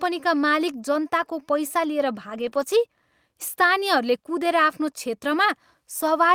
कम्पनीका मालिक जनताको पैसा लिएर भागेपछि स्थानीयहरूले कुदेर आफ्नो क्षेत्रमा सवारी